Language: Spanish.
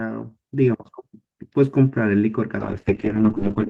ya digamos, pues comprar el licor cada vez que quiera, no como cualquier